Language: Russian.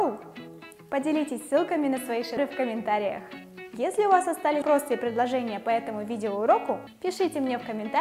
Поделитесь ссылками на свои шедевры в комментариях. Если у вас остались вопросы и предложения по этому видеоуроку, пишите мне в комментариях,